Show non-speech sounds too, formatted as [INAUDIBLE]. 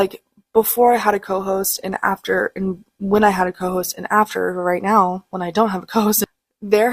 like before I had a co-host and after and when I had a co-host and after right now when I don't have a [LAUGHS] co-host there